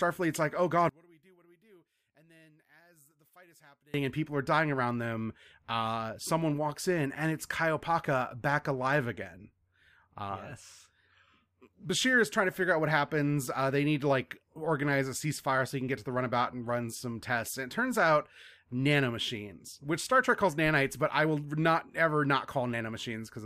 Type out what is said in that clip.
Starfleet's like, "Oh God, what do we do? What do we do?" And then as the fight is happening and people are dying around them, uh, someone walks in, and it's Kai Opaka back alive again. Uh, yes. Bashir is trying to figure out what happens. Uh, they need to like organize a ceasefire so he can get to the runabout and run some tests. And it turns out nanomachines, which Star Trek calls nanites, but I will not ever not call nanomachines because of